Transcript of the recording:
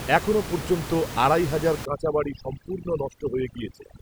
এখনও পর্যন্ত আড়াই হাজার কাঁচাবাড়ি সম্পূ্র্ণ নষ্ট হয়ে গিয়েছে